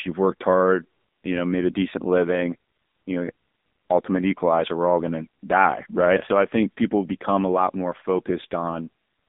you've worked hard, you know, made a decent living, you know, ultimate equalizer, we're all going to die. Right. Yeah. So I think people become a lot more focused on